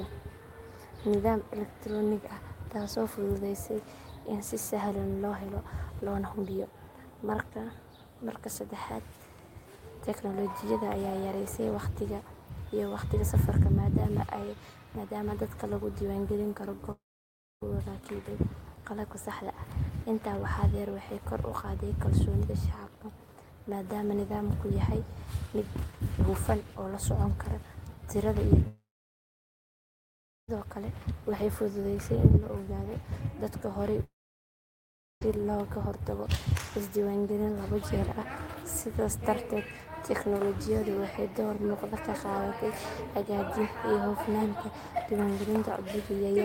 elektaroonig ah taasoo fududeysay in si sahlan loo helo loona hubiyo. Marka saddexaad, teknoolojiyada ayaa yaraysay waqtiga iyo wakhtiga safarka maadaama dadka lagu diiwaangelin karo goob lagu rakibay qalabka saxda ah. Intaa waxaa dheer, waxay kor u qaaday kalsoonida shacabka maadaama nidaamku yahay mid hufan oo la socon kara tirada iyo Sidoo kale, waxay fududeysay in la ogaado dadka horey looga hortago isdiiwaangelin laba jeer ah. Sidaas darteed, teknoolojiyadu waxay door muuqda ka qaadatay hagaajinta iyo hufnaanta diiwaangelinta codbixiyayaasha.